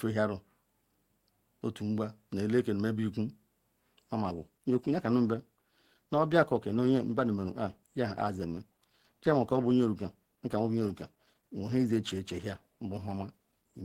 fehiaru otu ngba ma-eleke nu me bu uku me magu nukunu neakanu be nu obiako ke nu badu meru kpa bu ayame kanu bu nyeruka, ka nu bu nye- ruka bu nhe Iye che-chehia nbu huoma